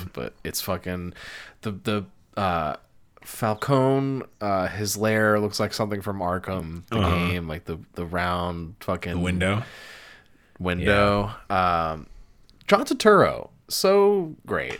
Yeah. But it's fucking the the uh, Falcone, uh, his lair looks like something from Arkham the uh-huh. game, like the the round fucking the window window. Yeah. Um, John Turturro so great